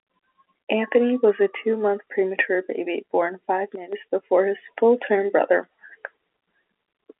Anthony was a two-month premature baby born five minutes before his full-term brother Mark.